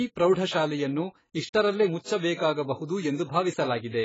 ಪ್ರೌಢಶಾಲೆಯನ್ನು ಇಷ್ಟರಲ್ಲೇ ಮುಚ್ಚಬೇಕಾಗಬಹುದು ಎಂದು ಭಾವಿಸಲಾಗಿದೆ.